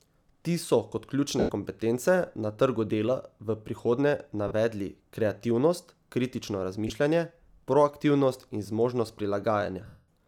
Ti so kot ključne kompetence na trgu dela v prihodnje navedli kreativnost, kritično razmišljanje, proaktivnost in zmožnost prilagajanja.